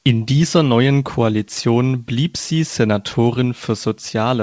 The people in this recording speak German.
In dieser neuen Koalition blieb sie Senatorin für Soziales.